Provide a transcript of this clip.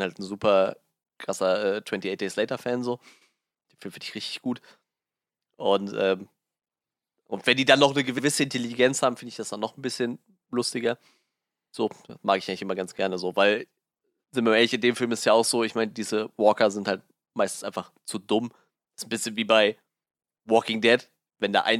halt ein super krasser äh, 28 Days Later Fan so. Den Film finde ich richtig gut. Und ähm, und wenn die dann noch eine gewisse Intelligenz haben, finde ich das dann noch ein bisschen lustiger. So, das mag ich eigentlich immer ganz gerne so, weil sind wir ehrlich, in dem Film ist ja auch so, ich meine, diese Walker sind halt meistens einfach zu dumm. Das Ist ein bisschen wie bei Walking Dead, wenn da ein